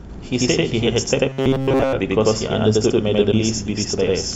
he said he had stepped in to help because he understood Madam Lee's distress